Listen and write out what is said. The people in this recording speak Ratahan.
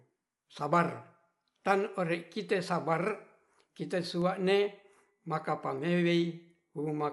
sabar tan ore kite sabar kite sua'ne makapa mewei wuu